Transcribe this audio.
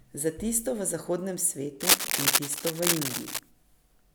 Za tisto v zahodnem svetu in tisto v Indiji.